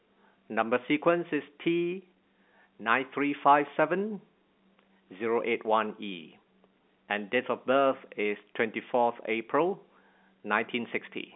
number sequence is T nine three five seven zero eight one E and date of birth is twenty fourth April nineteen sixty